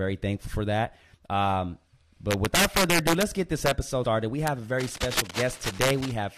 very thankful for that. Um, but without further ado, let's get this episode started. We have a very special guest today. We have